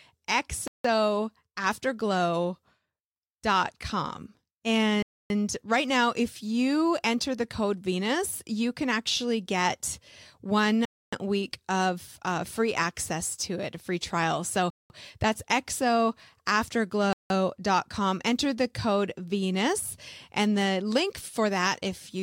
xoafterglow.com. And right now, if you enter the code Venus, you can actually get one week of uh, free access to it, a free trial. So that's xoafterglow.com. Enter the code Venus. And the link for that, if